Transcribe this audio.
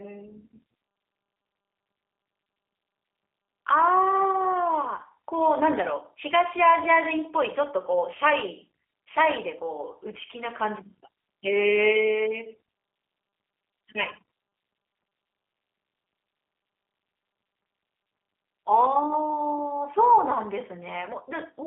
ああ、こう、なんだろう。東アジア人っぽい、ちょっとこう、シャイ、シャイでこう、内気な感じですかへえ。はい。ああ、そうなんですね。もう、でも